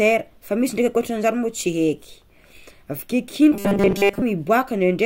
tera, fa misy ndraiky ankotran'izany moa tsy heky, avakeo kintana ndraindraiky miboaka ndraindraiky